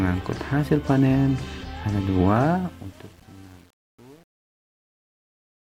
pengangkut hasil panen ada dua untuk pengangkut